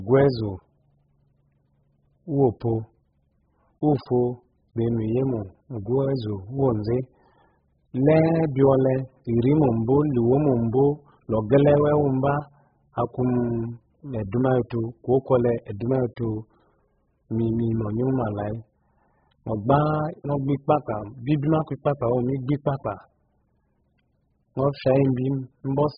ugwu wezu uwopo uwufo ba eyi yemo lyi ugwu wezu uwoze. lebi irimbola iwomombo, la ogele uwu ewumba aku mu eduma lyi ut, kuwo kwole eduma lyi utu mi miyi mu ɔnye muma layi. ngɔ gba, ngɔ gba ikpakpa bibi ma aku ikpakpa mo.